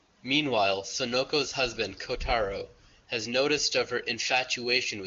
Meanwhile, Sonoko's husband Kotaro has taken notice of her infatuation